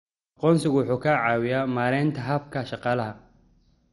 Aqoonsigu waxa uu ka caawiyaa maaraynta hababka dhaqaalaha.